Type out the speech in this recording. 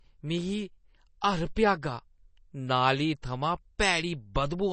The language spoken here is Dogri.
मिगी हर भ्यागा नाली थमां भैड़ी बदबू